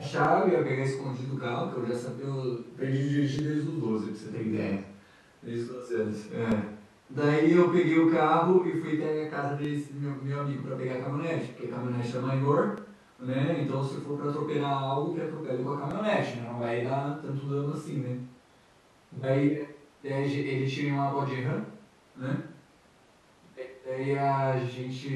chave, ia pegar escondido o carro, que eu já sabia. Eu aprendi a dirigir desde os 12 pra você ter ideia. Desde os 12 anos. É. Daí eu peguei o carro e fui até a casa desse meu, meu amigo pra pegar a caminhonete, porque a caminhonete era maior, né? Então se for pra atropelar algo, que atropele com a caminhonete, né? Não vai dar tanto dano assim, né? Daí a ideia de- ele tinha uma Dodge Ram, né? Daí a gente,